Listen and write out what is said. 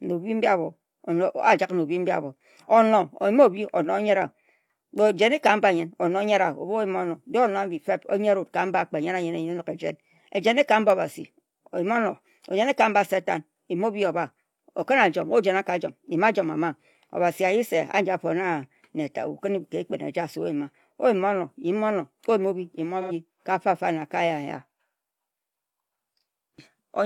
obhi, a-ji na-obhi a-boh, e-ma, a-ye ma onor, de-e onor Obasi o-joi-na-a-boh. E-ket ejen n-ji nor ka-m-ba Obasi, de-e Obasi a-tun-nud, n-jen-na Ka-m-ba-m-bi, a-yen-na obhi. O-jen-na ka-m-ba satan jen na satan okan-a ajom-o, o-jen-na ka-ajom-o, kan-ma, jen-kama, we na-o-ye ka-na-nji we o-kan-ne-a-no. Oyem-a-onor, yem-onor oyem-a-obhi-yem-obhi